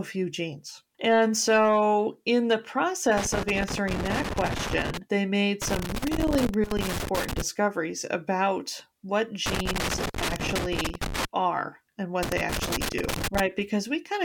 few genes? And so, in the process of answering that question, they made some really, really important discoveries about what genes actually are and what they actually do, right? Because we kind of